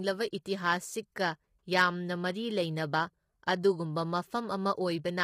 ꯏꯇꯤꯍꯥꯁꯤꯛꯀ ꯌꯥꯝꯅ ꯃꯔꯤ ꯂꯩꯅꯕ ꯑꯗꯨꯒꯨꯝꯕ ꯃꯐꯝ ꯑꯃ ꯑꯣꯏꯕꯅ